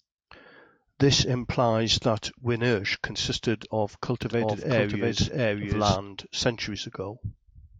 This implies that Winnersh consisted of cultivated areas of land centuries ago.